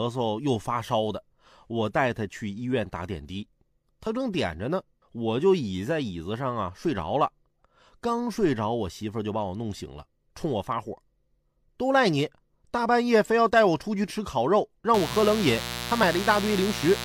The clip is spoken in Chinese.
嗽又发烧的，我带她去医院打点滴。她正点着呢，我就倚在椅子上啊睡着了。刚睡着，我媳妇儿就把我弄醒了，冲我发火，都赖你！大半夜非要带我出去吃烤肉，让我喝冷饮，还买了一大堆零食。